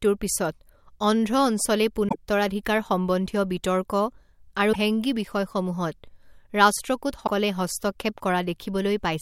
পিছত অন্ধ্ৰ অঞ্চলে পুনৰ উত্তৰাধিকাৰ সম্বন্ধীয় বিতৰ্ক আৰু ভেংগী বিষয়সমূহত ৰাষ্ট্ৰকূটসকলে হস্তক্ষেপ কৰা দেখিবলৈ